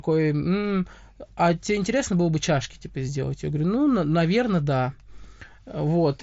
такой, м-м, а тебе интересно было бы чашки, типа, сделать? Я говорю, ну, на- наверное, да. Вот.